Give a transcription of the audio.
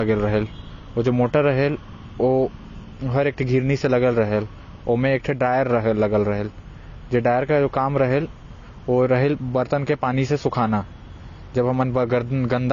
लगे रहते। ओ जो मोटर रहल ओ भी एगो घिरनि से जुडे रहल आऊ जो ड्रायर रहल ओकर काम हे बर्तन के पानी से सुखाना। ड्रायर जो हे ओ